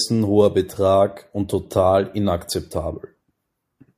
hoher Betrag und total inakzeptabel.